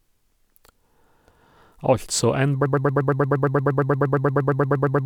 Altså ein